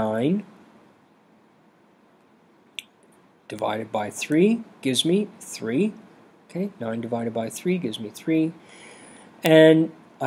9 divided by 3 gives me 3. Okay, 9 divided by 3 gives me 3. And I